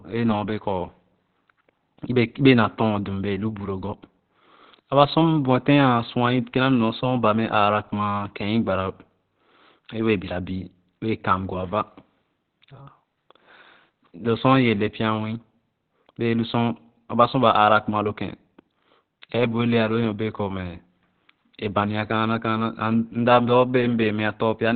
ns bẽẽkõ yebẽ natõdum bẽẽlu borgor abasor mbuẽ fẽn suã ikinanu sor ba me buetẽn aara kuma keẽ igbara wee birabii ne kam iguava sor iweele pianwii aba sor ba aara kuma loo ke eẽbu elealoo nyornebee kõ a bania. kããna kããna nyorbeekõ mda m bẽẽ mẽa tõ